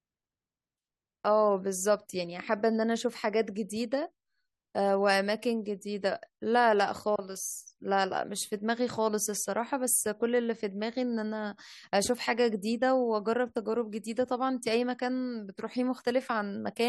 اه بالظبط يعني حابة ان انا اشوف حاجات جديدة آه، وأماكن جديدة لا لا خالص لا لا مش في دماغي خالص الصراحة بس كل اللي في دماغي إن أنا أشوف حاجة جديدة وأجرب تجارب جديدة طبعا أنت أي مكان بتروحيه مختلف عن مكانك